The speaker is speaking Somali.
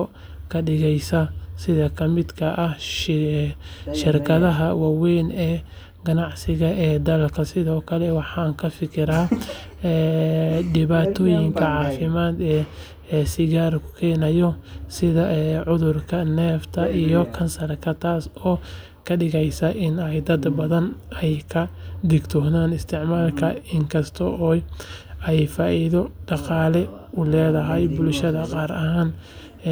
ka dhigaysa mid ka mid ah shirkadaha waaweyn ee ganacsiga ee dalka sidoo kale waxaan ka fikiraa dhibaatooyinka caafimaad ee sigaarka keeno sida cudurrada neefta iyo kansarka taas oo ka dhigaysa in dad badan ay ka digtoonaadaan isticmaalkeeda inkasta oo ay faa’iido dhaqaale u leedahay bulshada qaar